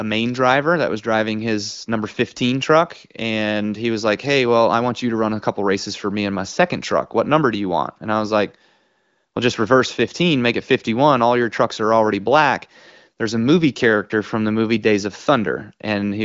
a main driver that was driving his number 15 truck, and he was like, "Hey, well, I want you to run a couple races for me in my second truck. What number do you want?" And I was like, "Well, just reverse 15, make it 51. All your trucks are already black." There's a movie character from the movie Days of Thunder, and